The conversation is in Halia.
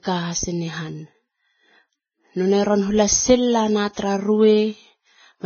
ka hasini han. nonei ron hula sil lana tar ruei